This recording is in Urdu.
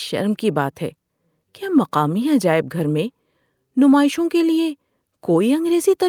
شرم کی بات ہے کہ مقامی عجائب گھر میں نمائشوں کے لیے کوئی انگریزی